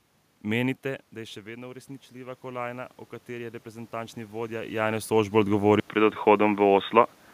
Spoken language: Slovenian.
Menite, da je še vedno uresničljiva kolajna, o kateri je reprezentančni vodja Janez Ožbolt govoril pred odhodom v Oslo?